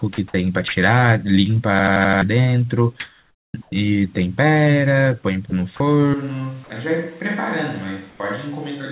que tem pra tirar, limpa dentro. E tempera, põe no forno. A gente vai preparando, mas pode encomendar de um lugar